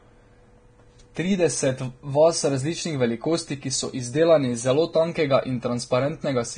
Trideset vaz različnih velikosti, ki so izdelane iz zelo tankega in transparentnega